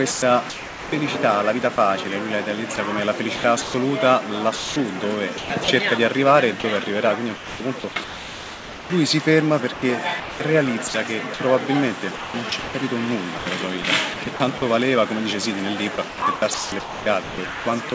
questa felicità, la vita facile, lui la idealizza come la felicità assoluta lassù dove cerca di arrivare e dove arriverà, quindi a un certo punto lui si ferma perché realizza che probabilmente non ci ha capito nulla della sua vita, che tanto valeva, come dice Sidney nel libro, accontentarsi delle borgate, dove quantomeno